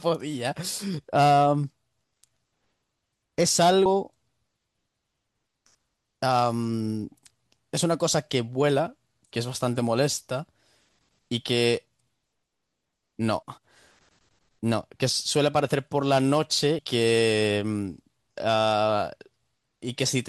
podía. Am, es algo... am, es una cosa que vuela, que es bastante molesta y que no, no, que suele aparecer por la noche que mm, ah, y que si te